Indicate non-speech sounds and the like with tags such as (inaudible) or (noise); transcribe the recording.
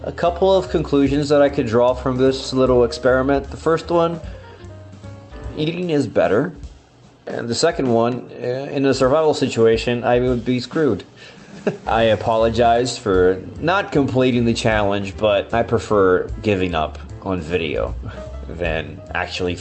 A couple of conclusions that I could draw from this little experiment. The first one eating is better, and the second one, uh, in a survival situation, I would be screwed. (laughs) I apologize for not completing the challenge, but I prefer giving up on video (laughs) than actually